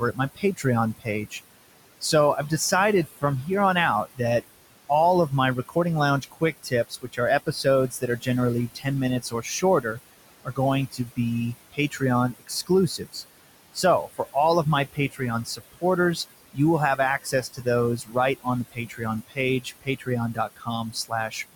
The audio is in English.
at my Patreon page. So, I've decided from here on out that all of my Recording Lounge quick tips, which are episodes that are generally 10 minutes or shorter, are going to be Patreon exclusives. So, for all of my Patreon supporters, you will have access to those right on the Patreon page, patreon.com slash